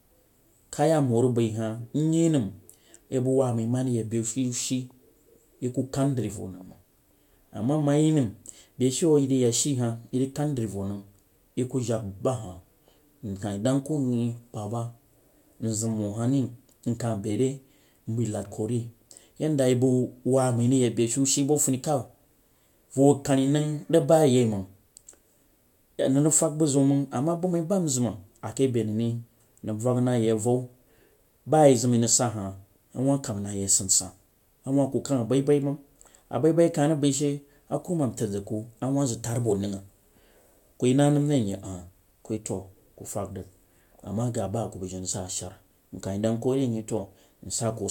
kenya nwauh rig bai hah nyeh nam yeh bang waa mai ma rig yah beshu she yeh ku kan drivo bnow mang, ama nma yeh nam beshu a yeh rig yak she yeh ma rig kan dri vo a nau ku jak ba hah manf nkah dang ku nyeh nyeh baba nzam wnu bah re nkah bei re mbai na kuri yeh da yeh ban waa mai rig yak beshu she bo funi kaw vo kani nzag bai ba yeh mang a nrig fak bu zeum mang ama bu mai ba nzam a keh pe nan ri, nanf vang na yeh a vaw baa yeh za a yeh rig sah hah a wuh kang na yeh asan asan awuh ku king abai mang abai bai kah rig bai she a kurumam, tan zang ku a wuh zang taf bu nang ku yeh nam re nyeh ah ku yeh to kufang rig ama gah ba ku nang jana zaa sah seh hah nkah dang ku ri nyeh to sah ku